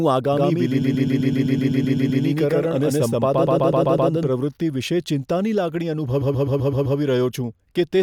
આગામી વિલિનીકરણ અને સંપાદન પ્રવૃત્તિ વિશે ચિંતાની લાગણી અનુભવી રહ્યો છું કે તે